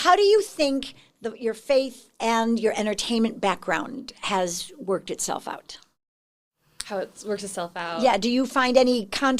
how do you think the, your faith and your entertainment background has worked itself out? how it works itself out. Yeah. Do you find any contrast